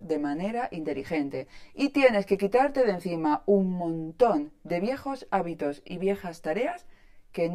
de manera inteligente y tienes que quitarte de encima un montón de viejos hábitos y viejas tareas que